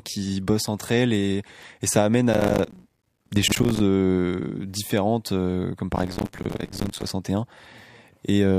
qui bossent entre elles et, ça amène à des choses euh, différentes, euh, comme par exemple euh, Exxon 61. Et,